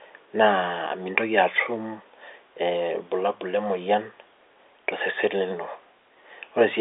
Naa mintoki atum irbulabul le moyian tosesen lino. Ore sii